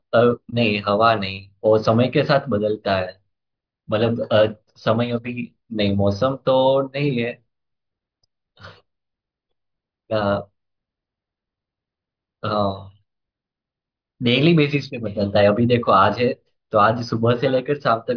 अ, नहीं हवा नहीं वो समय के साथ बदलता है मतलब अ, समय अभी नहीं मौसम तो नहीं है अ, हाँ डेली बेसिस पे बदलता है अभी देखो आज है तो आज सुबह से लेकर शाम तक